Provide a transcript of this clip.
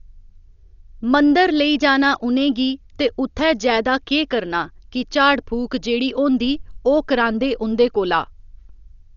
मंदर लेई जाना उ'नेंगी ते उत्थै जैदा केह् करना कि झाड़ फूक जेह्ड़ी होंदी ओह् करांदे उं'दे कोला